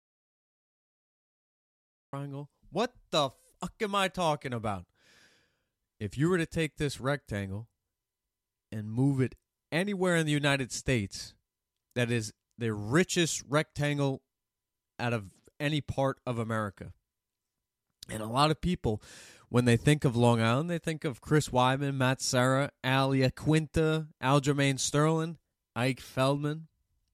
triangle? What the fuck am I talking about? If you were to take this rectangle and move it anywhere in the United States that is the richest rectangle out of any part of America. And a lot of people, when they think of Long Island, they think of Chris Weidman, Matt Serra, Al Iaquinta, Aljamain Sterling, Ike Feldman,